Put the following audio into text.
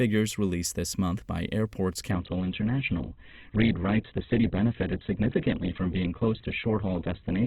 figures released this month by Airports Council International. Reed writes the city benefited significantly from being close to short haul destinations